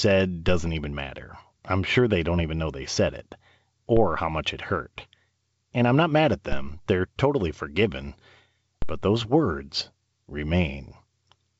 said doesn't even matter. I'm sure they don't even know they said it, or how much it hurt. And I'm not mad at them, they're totally forgiven, but those words remain.